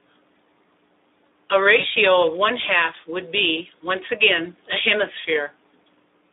A ratio of one half would be, once again, a hemisphere.